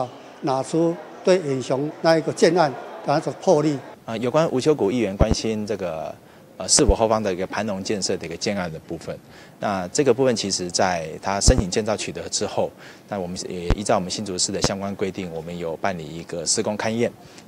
拿出对英雄那一个建案的那种魄力。啊，有关吴秋谷议员关心这个，呃，市府后方的一个盘龙建设的一个建案的部分。那这个部分其实，在他申请建造取得之后，那我们也依照我们新竹市的相关规定，我们有办理一个施工勘验。